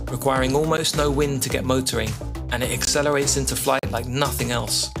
requiring almost no wind to get motoring, and it accelerates into flight like nothing else.